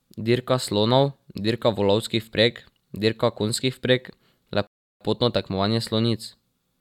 Dirka slonov, dirka volovskih vpreg, dirka konjskih vpreg, lepotno tekmovanje slonic ...